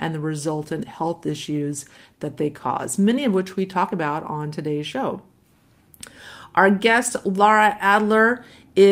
and the resultant health issues that they cause, many of which we talk about on today's show. Our guest, Laura Adler,